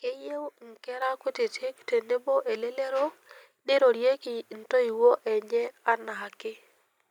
Keyieu nkire kutiti tenebo elelero neirorieki ntoiwuo enye anaake.